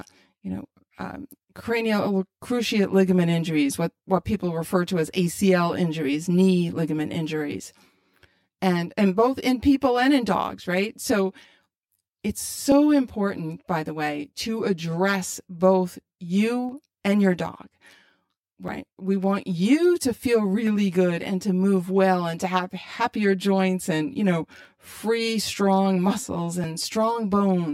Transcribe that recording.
you know, um, cranial cruciate ligament injuries, what, what people refer to as ACL injuries, knee ligament injuries, and, and both in people and in dogs, right? So it's so important, by the way, to address both you and your dog right? We want you to feel really good and to move well and to have happier joints and, you know, free, strong muscles and strong bones.